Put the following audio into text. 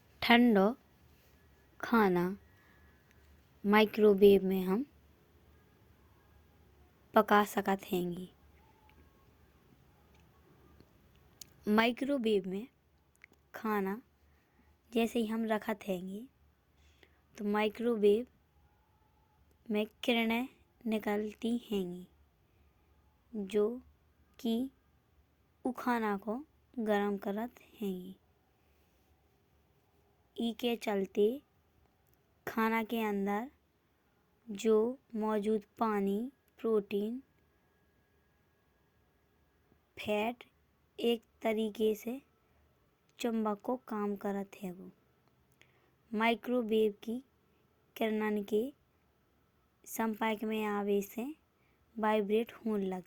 ठंडो खाना माइक्रोवेव में हम पका सकत हैंगे। माइक्रोवेव में खाना जैसेई हम रखत हैंगे। तो माइक्रोवेव में किरणें निकलती हैंगी। जोकी ओ खना को गरम करत हैंगी। ईके चलते खाना के अंदर जो मौजूद पानी प्रोटीन फैट। एक तरीके से चुम्बक को काम करत हैंगो। माइक्रोवेव की किरणन के संपर्क में आवे से वाइब्रेट हों लगती।